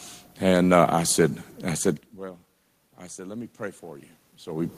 And uh, I said, I said, Well, I said, Let me pray for you. So we,